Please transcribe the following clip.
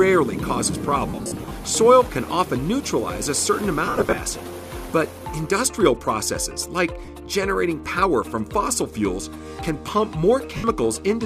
rarely causes problems. Soil can often neutralize a certain amount of acid. But industrial processes, like generating power from fossil fuels, can pump more chemicals into